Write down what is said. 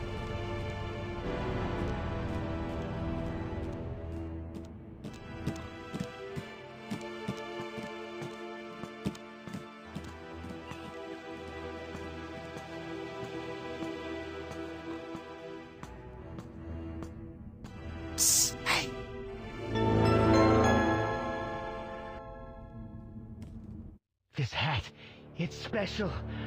It's special.